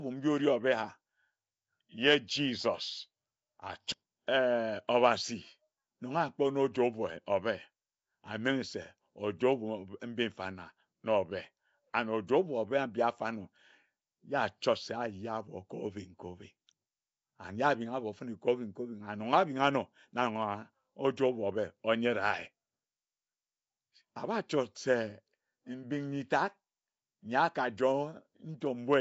obuk mbi ore obea ye Jesus acid obasi na akpor no joer ober obe, aniri se ojor obe mbi mfana nor obe and ojio obui obe mbi afarno ye achod se aya abor kobing kobing and ye abinga abor fene kobing kobing and abinga anor na nyung owa ojio obui obe oyae, abachot se mbing nyitad nyi akajoer njom mbui